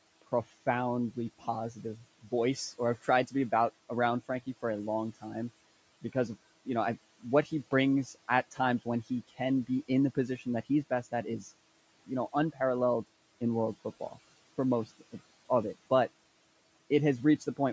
profoundly positive voice, or I've tried to be about around Frenkie for a long time because of you know, I, what he brings at times when he can be in the position that he's best at is, you know, unparalleled in world football for most of it. But it has reached the point